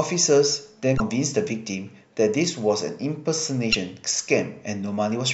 officers then convinced the victim that this was an impersonation scam and no money was